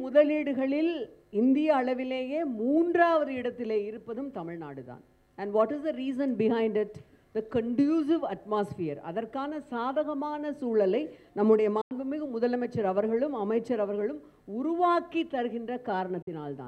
முதலீடுகளில் இந்திய அளவிலேயே மூன்றாவது இடத்திலே இருப்பதும் தமிழ்நாடு தான் and what is the reason behind it the conducive atmosphere அதற்கான சாதகமான சூழலை நம்முடைய மாண்புமிகு முதலமைச்சர் அவர்களும் அமைச்சர் அவர்களும் உருவாக்கி தருகின்ற காரணத்தினால்தான்